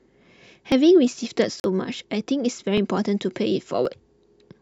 having received so much I think it's very important to pay it forward